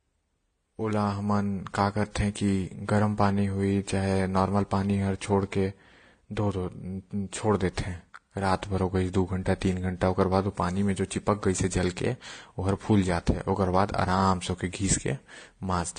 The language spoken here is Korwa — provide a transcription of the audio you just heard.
हे। ओमा गरम या नॉर्मल पानी डाल के ओला छोड़ दे रात भर जेन से ओकर म जो सब्जी चिपक गए हे। ओ छूट जाहि आऊ कड़ाही फिर से